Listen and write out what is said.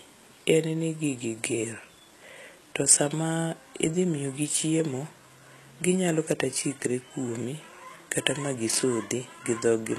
en ni gigi ger. To sama idhi miyigi chiemo, ginyalo kata chikre kuomi kata ma gisodhi gi dhog gi